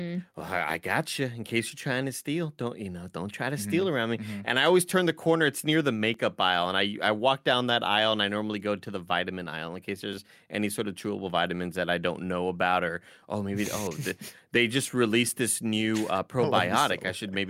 mm-hmm. oh, I got you in case you're trying to steal. Don't you know? Don't try to mm-hmm. steal mm-hmm. around me. Mm-hmm. And I always turn the corner. It's near the makeup aisle, and I I walk down that aisle, and I normally go to the vitamin aisle in case there's any sort of chewable vitamins that I don't know about, or oh maybe oh the, they just released this new uh, oh, probiotic. I should maybe